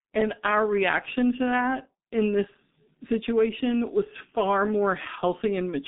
And our reaction to that in this situation was far more healthy and